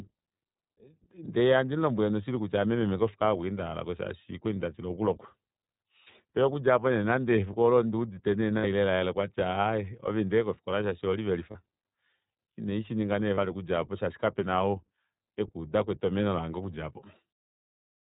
ndee handi mulombwele noshili kutya ame meme kofikola kakwali ashike ndahalaka shaashi okwali ndatila okulokwa paife okudja aapo neenande onduudite nai lela lela okwati aaye ove inda ashike kofikola shaashi oholivelifa inandishininga nee vali shaashi kapena ou akaudako etomeno lange okudja aapo